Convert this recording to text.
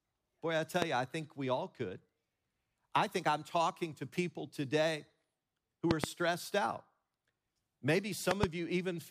Boy, I tell you, I think we all could. I think I'm talking to people today who are stressed out. Maybe some of you even